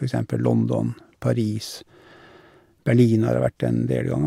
eksempel London, Paris, Berlin har jeg vært en del ganger.